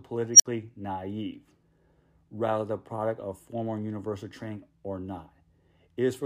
politically naive rather the product of formal universal training or not. It is for